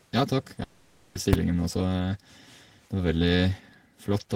Ja takk, stillingen, og så det var veldig flott